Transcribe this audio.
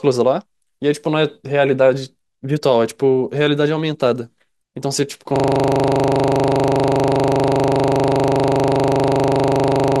óculos lá, e aí, tipo, não é realidade virtual, é, tipo, realidade aumentada. Então você, tipo, consegue